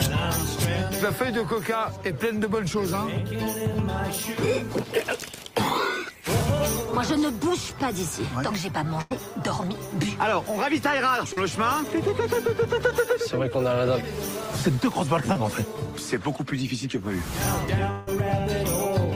La feuille de coca est pleine de bonnes choses, hein. Je ne bouge pas d'ici tant que j'ai pas mangé, dormi, bu. Alors, on ravitaillera sur le chemin. C'est vrai qu'on a raison. C'est deux grosses balles en fait. C'est beaucoup plus difficile que prévu.